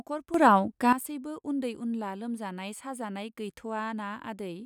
नखरफोराव गासैबो उन्दै उनला लोमजानाय साजानाय गैथ'वाना आदै?